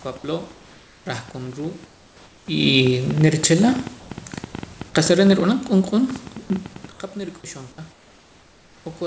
chikop loo' rah koon ruu' nirichila qa'sa re' nirib'anam q'uun q'uun riqam nirik'uxum qa o